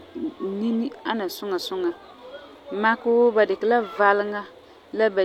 nini ana suŋa suŋa. Makɛ wuu ba dikɛ la valeŋa la ba